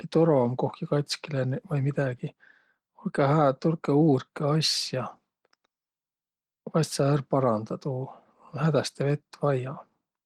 toro um kohki katski lännüq vai midägi. Olkõq hää, tulkõq uurkõq asja. Vaest saa ärq parandaq tuu. Mul um hädäste vett vaia.